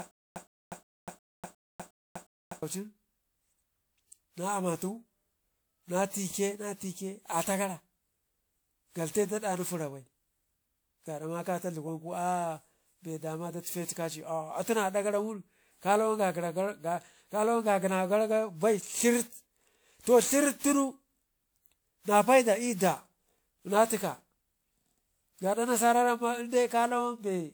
cin na amatau na tike ata gara galte ɗa ɗani firka bai, gadama kata dlugwanku aa be dama datfe tikaci aa atu na adagara wun ka lawan gagənawa garan bai dlirid to dlirid tunu, napaid i'da na tika zaada narasa, ramma in dai kalawan be